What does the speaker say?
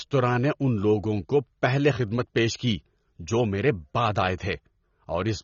‏restaurant نے ان لوگوں کو پہلے خدمت پیش کی جو میرے بعد آئے تھے اور اس